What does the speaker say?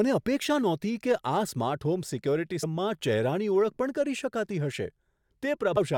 મને અપેક્ષા નહોતી કે આ સ્માર્ટ હોમ સિક્યુરિટી સિસ્ટમમાં ચહેરાની ઓળખ પણ કરી શકાતી હશે. તે પ્રભાવશાળી